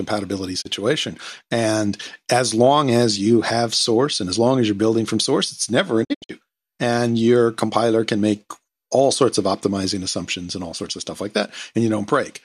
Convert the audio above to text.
compatibility situation and as long as you have source and as long as you're building from source it's never an issue and your compiler can make all sorts of optimizing assumptions and all sorts of stuff like that and you don't break